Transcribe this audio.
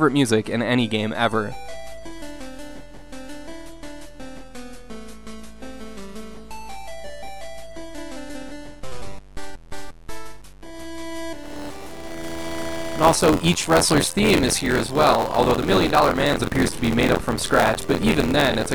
music in any game ever. also, each wrestler's theme is here as well, although the Million Dollar Man's appears to be made up from scratch, but even then, it's a